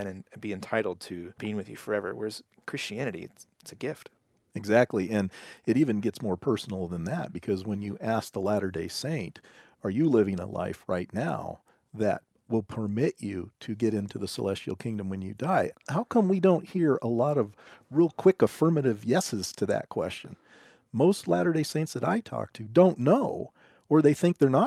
and be entitled to being with you forever. Whereas Christianity, it's, it's a gift. Exactly. And it even gets more personal than that because when you ask the Latter day Saint, are you living a life right now that will permit you to get into the celestial kingdom when you die. How come we don't hear a lot of real quick affirmative yeses to that question? Most Latter day Saints that I talk to don't know or they think they're not